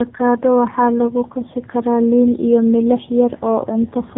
Avocado waxaa lagu qasi karaa liin iyo milix yar oo cunto